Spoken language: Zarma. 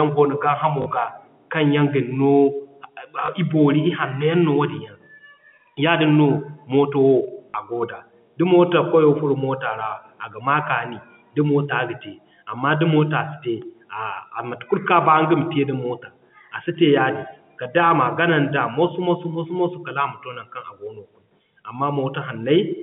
yaŋ goono g'a hamo ga kaŋ yaŋ gin no i boori i hanno yaŋ no wadin yaŋ. Yaadin no Mooto wo a goo da. Da Mooto kwayo furo a Moota ra, aga maa kaani da Moota ga te. Amma da Moota si te, mate kulu kaŋ a b'a nga ma te da Moota, a si te yaadin kal day ama ganan da moso-moso moso-moso kal ama too non kaŋ a goono kwaay. Amma Moota hanney,